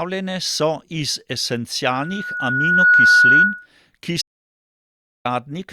so iz esencialnih aminokislin, ki gradnik